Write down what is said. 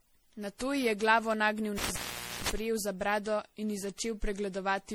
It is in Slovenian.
Nato ji je glavo nagnil prijel za brado in ji začel pregledovati